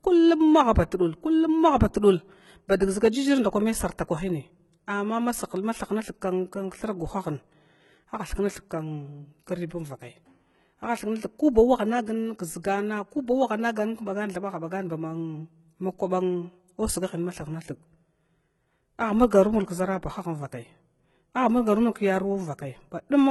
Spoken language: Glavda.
kulum ahabar dula kulum ahabat du ba dgʒga jirjir may sartkwahini, ama thukna thug kubau wa nagin kʒagane kubauwanagn kubana bama kwaba usgahin ma athukna thug, amulgaru mulg kʒarabahn mvakai amulg rui mulg mvakai